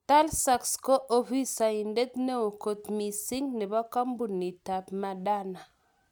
Tals zaks ko, afisaindet neo kot missing nepo kampunitap Moderna